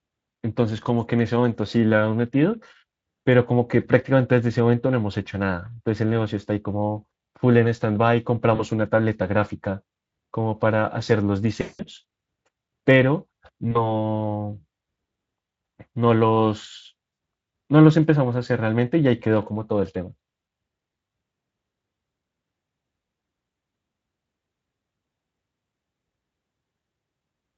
Entonces como que en ese momento sí la han metido, pero como que prácticamente desde ese momento no hemos hecho nada. Entonces el negocio está ahí como full en stand-by, compramos una tableta gráfica como para hacer los diseños, pero no, no los, no los empezamos a hacer realmente y ahí quedó como todo el tema.